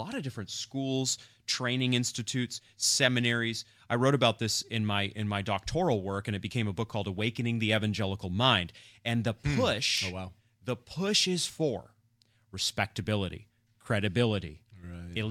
of different schools training institutes seminaries i wrote about this in my in my doctoral work and it became a book called awakening the evangelical mind and the hmm. oh, push mm. oh wow the push is for respectability credibility Mm.